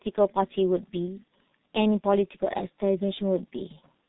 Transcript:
party would be any political establishment would be